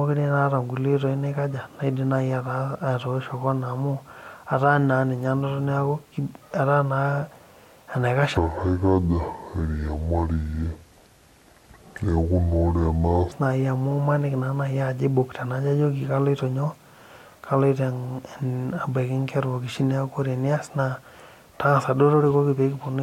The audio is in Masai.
mekure taa aata kulie oitoi naidim naaji atoosho kona amu etaa naa enaikash ake aikaja airiamarie neeku naa ore enaash amu imaniki naaji aibok tenajo ajoki kaloito abaiki inkera okishin neeku ore enias neeku tang'asa duo torikoki peekipuoni